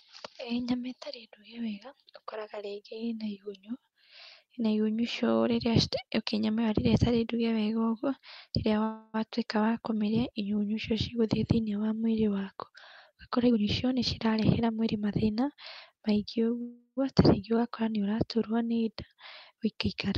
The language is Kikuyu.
ĨĨ nyama ĩtarĩ nduge wega ũkoraga rĩngĩ ĩna igunyũ, na igunyũ icio rĩrĩa nyama ĩyo rĩrĩa ĩtarĩ nduge wega ũguo rĩrĩa watũika wa kũmĩria igunyũ icio cigũthie thĩiniĩ wa mwĩrĩ waku, ũgakora ĩgũnyũ icio nĩ cirarehera mwĩrĩ mathĩna maĩngĩ ũguo, ta rĩngĩ ũgakora nĩ ũraturwo nĩ nda, gũikaikara